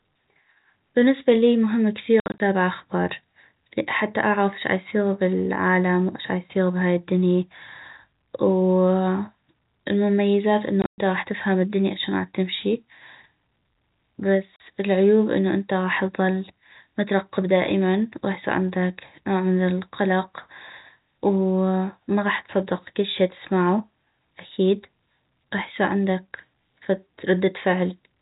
بالنسبة لي مهم كثيغ اتابع اخبار حتى اعغف اش عيصيغ بالعالم واش عيصيغ بهاي الدني والمميزات انو انت غاح تفهم الدني اشون عتمشي بس العيوب انو انت غاح تظل مترقب دائما وغاح يصيغ عندك نوع من القلق وما غاح تصدق كشي تسمعو اكيد غاح يصيغ عندك فد ردت فعل